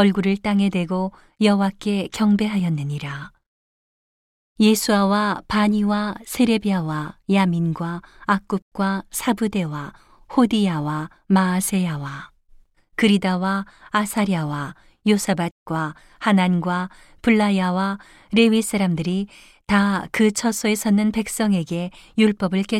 얼굴을 땅에 대고 여호와께 경배하였느니라. 예수아와 바니와 세레비아와 야민과 악굽과 사부대와 호디야와 마아세야와 그리다와 아사랴와 요사밭과 하난과 블라야와 레위 사람들이 다 그 처소에 섰는 백성에게 율법을